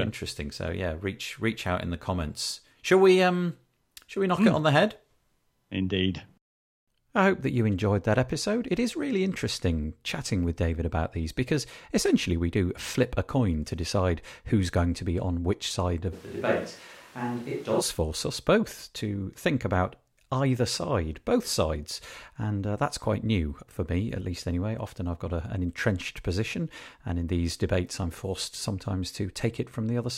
interesting. So yeah, reach reach out in the comments. Shall we um? Shall we knock mm. it hmm. on the head? Indeed. I hope that you enjoyed that episode. It is really interesting chatting with David about these because essentially we do flip a coin to decide who's going to be on which side of the debate. And it does force us both to think about either side, both sides. And uh, that's quite new for me, at least anyway. Often I've got a, an entrenched position, and in these debates, I'm forced sometimes to take it from the other